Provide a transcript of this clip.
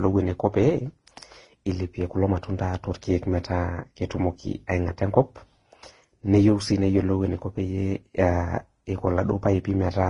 engeno pe ilepie kulo matunda torkiek petumoki ailepa enkop neyieu si neyiolou eniko peyiei keitabaya kulo paipi